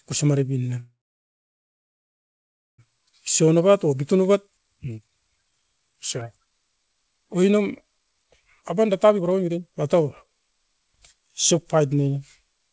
kosimari pin'nam, isouo noupat o biton oupat, mm oso ai. Oinom apan da tavi purau omit toi matau, isop pait'ne